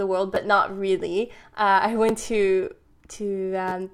the world, but not really. Uh, I went to to um,